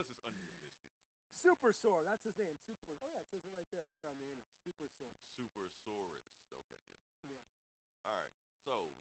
it's unrealistic. Super Sore. That's his name. Super. Oh, yeah. It says it right there on the image. Super Sore. Super Saurus. Okay. Yeah. Yeah. All right. So,